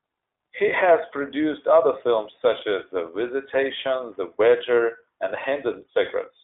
He has produced other films such as "The Visitation", "The Wager", and "Hidden Secrets".